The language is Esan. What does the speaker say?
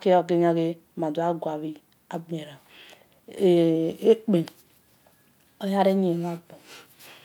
ki ghe wel do̠ gha gua bhi agbe-ran ekpen ore-yin ehagbona